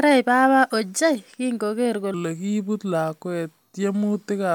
baba ochei kingogeer kole kibuut lakwet tyemutika